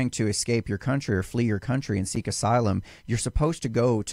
to escape your country or flee your country and seek asylum, you're supposed to go to